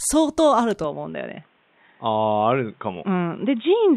相当あると思うんだよね。あーあるかも、うん、でジーンズ